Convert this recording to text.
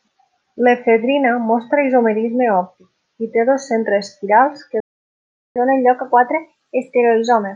L'efedrina mostra isomerisme òptic i té dos centres quirals que donen lloc a quatre estereoisòmers.